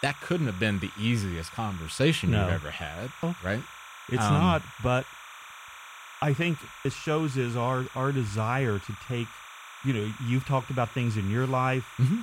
That couldn't have been the easiest conversation no. you've ever had. No, right? It's um, not. But I think this shows is our our desire to take. You know, you've talked about things in your life. Mm-hmm.